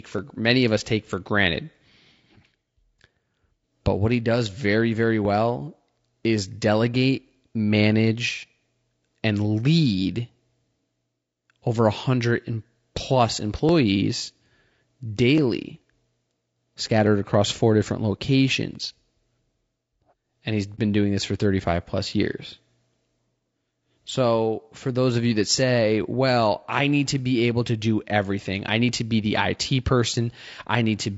for many of us take for granted. But what he does very, very well is delegate, manage, and lead over 100 plus employees daily, scattered across four different locations. And he's been doing this for 35 plus years. So, for those of you that say, well, I need to be able to do everything, I need to be the IT person, I need to